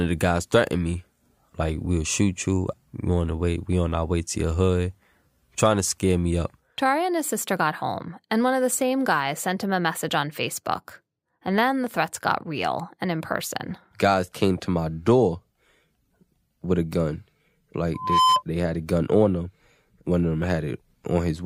of the guys threatened me, like we'll shoot you. We on the way, we on our way to your hood, trying to scare me up. Tari and his sister got home, and one of the same guys sent him a message on Facebook. And then the threats got real and in person. Guys came to my door with a gun. Like they had they had a gun on them. One of them had it on his